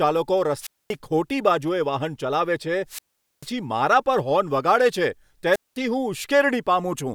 ખોટી બાજુએ વાહન ચલાવે છે પછી મારા પર હોર્ન વગાડે છે તેનાથી હું ઉશ્કેરણી પામું છું.